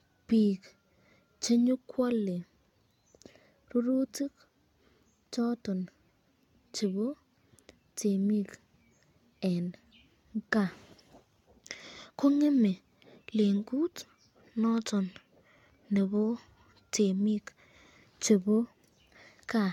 bik chenyokwale rurutik choton chebo temik eng kaa, kongeme lengut noton chebo temik chebo kaa.